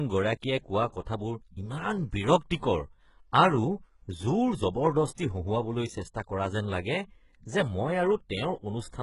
কমেডিয়ানগৰাকীয়ে কোৱা কথাবোৰ ইমান বিৰক্তিকৰ আৰু জোৰজবৰদস্তি হহোঁৱাবলৈ চেষ্টা কৰা যেন লাগে যে মই আৰু তেওঁৰ